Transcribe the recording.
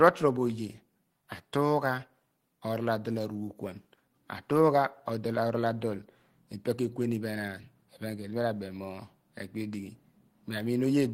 toto rozo oye atugha oro adol aruukuan atungha dol orol adol ipe ke kweni bo enaan iphen ka idi me rabem mo ra gbi odighi. Mi amin oye